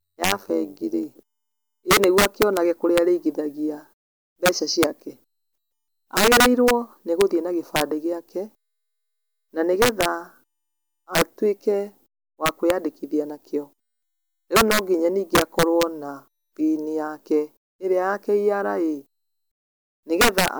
ya bengi rĩ ,ĩ nĩguo akĩone kũrĩa arĩithagithia mbeca ciake, agĩrĩirwe nĩgũthiĩ na kĩbande gĩake na nĩgetha atuĩke wakwĩandĩkithia nakĩo, rĩu nonginya ningĩ akorwe na pin yake ĩrĩa ya KRA, nĩgetha